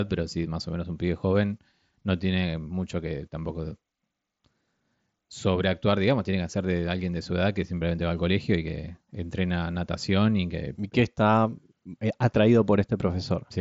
pero sí, más o menos un pibe joven no tiene mucho que tampoco sobreactuar, digamos, tiene que ser de alguien de su edad que simplemente va al colegio y que entrena natación y que... Y que está eh, atraído por este profesor. Sí,